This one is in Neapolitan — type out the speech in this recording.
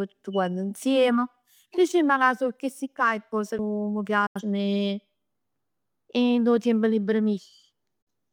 cu tutt quant insieme. Dicimm ca so chesteccà e cos ca m' piaceno dint 'o tiemp libero mio.